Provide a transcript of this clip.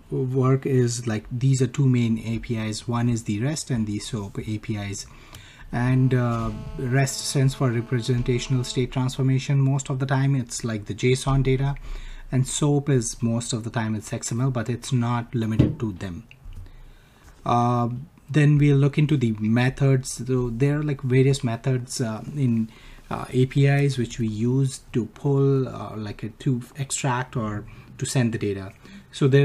-day work is like these are two main apis one is the rest and the soap apis and uh, REST stands for representational state transformation. Most of the time it's like the JSON data and SOAP is most of the time it's XML, but it's not limited to them. Uh, then we'll look into the methods. So there are like various methods uh, in uh, APIs which we use to pull uh, like a, to extract or to send the data. So there